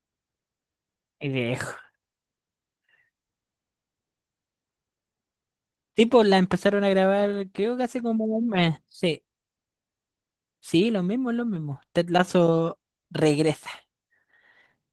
lejos. Tipo, la empezaron a grabar, creo que hace como un mes. Sí, sí, lo mismo, lo mismo. Ted Lasso regresa.